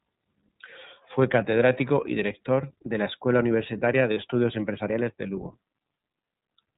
Fue catedrático y director de la Escuela Universitaria de Estudios Empresariales de Lugo.